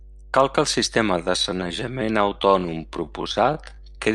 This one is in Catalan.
Cal que el sistema de sanejament autònom proposat